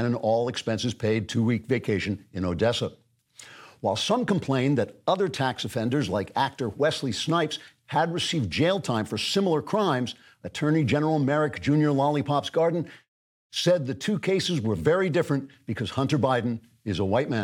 and an all expenses paid two week vacation in Odessa while some complained that other tax offenders, like actor Wesley Snipes, had received jail time for similar crimes, Attorney General Merrick Jr. Lollipop's Garland said the two cases were very different because Hunter Biden is a white